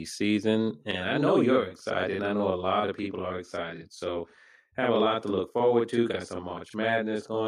season. And I know you're excited. I know a lot of people are excited. So have a lot to look forward to. Got some March Madness going